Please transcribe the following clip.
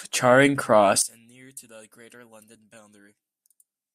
Charing Cross and near to the Greater London boundary.